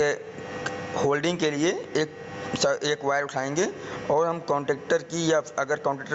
holding के लिए एक एक वायर उठाएंगे और हम कॉन्ट्रेक्टर की या अगर कॉन्ट्रेक्टर